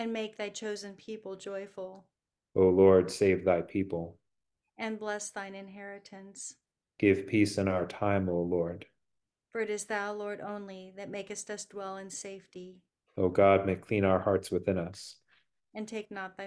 and make thy chosen people joyful. O Lord, save thy people. And bless thine inheritance. Give peace in our time, O Lord. For it is thou, Lord, only that makest us dwell in safety. O God, may clean our hearts within us. And take not thy